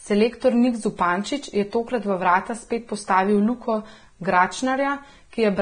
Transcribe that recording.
Selektor Nik Zupančič je tokrat v vrata spet postavil Luko Gračnarja, ki je